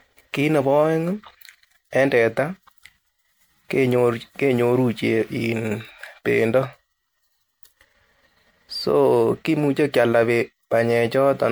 kit ne bo aeng en tetaa kenyoruu iin bendo soo kimuche kyialda banyechoton